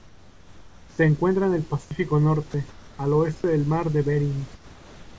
Se encuentra en el Pacífico norte: al oeste del Mar de Bering.